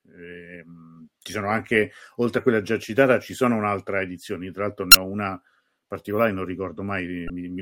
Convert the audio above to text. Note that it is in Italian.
Eh, ci sono anche, oltre a quella già citata, ci sono un'altra edizione. tra l'altro ne ho una particolare, non ricordo mai, mi, mi